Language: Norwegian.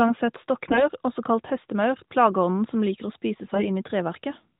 gang sett stokkmaur, også kalt hestemaur, plageånden som liker å spise seg inn i treverket?